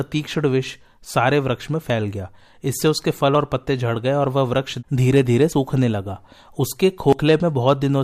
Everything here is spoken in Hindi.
तीक्ष्ण विष सारे वृक्ष में फैल गया इससे उसके फल और पत्ते झड़ गए और वह वृक्ष धीरे धीरे सूखने लगा उसके खोखले में बहुत दिनों